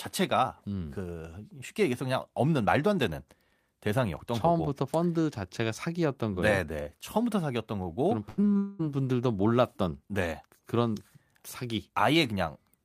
자체가 음. 그 쉽게 얘기해서 그냥 없는 말도 안 되는 대상이었던 처음부터 거고. 펀드 자체가 사기였던 거예요. 네, 네, 처음부터 사기였던 거고. 그럼 판매한 분들도 몰랐던 네. 그런 사기. 아예 그냥